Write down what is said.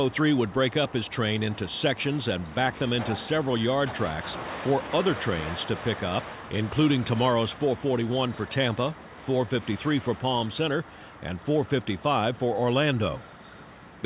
203 would break up his train into sections and back them into several yard tracks for other trains to pick up, including tomorrow's 441 for Tampa, 453 for Palm Center, and 455 for Orlando.